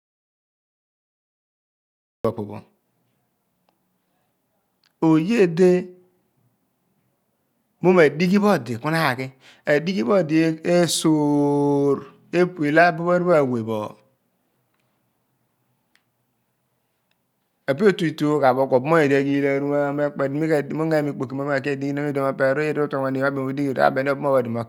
oye di momo adigh phodi ipodi shoorepu ilebu phoripho obumuny kua gheel aru daddy opir oye abem modighi idion odia mini comon